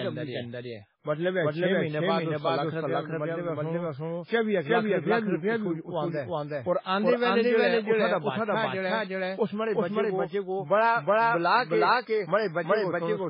کمبی کینڈر ہے۔ مطلب چھ مہینے بعد اُسنوں لکھ روپے مطلب کہ اک لکھ روپے بھی آندا ہے۔ اور آندے والے جو ہے اُتھا بادشاہ جیڑے ہے اُس وچ ہمارے بچے کو بلا کے مرے بچے کو